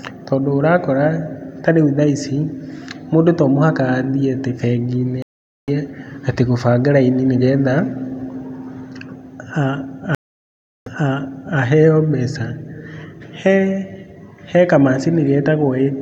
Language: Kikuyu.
tondũ ũrakora, tarĩu thaa ici, mũndũ to mũhaka athiĩ atĩ bengi-inĩ atĩ gũbanga raini nĩgetha, aheo mbeca. He, he kamacini getagwo